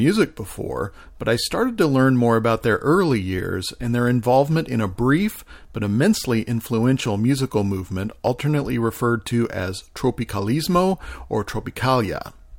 music before, but I started to learn more about their early years and their involvement in a brief but immensely influential musical movement alternately referred to as tropicalismo or tropicalia.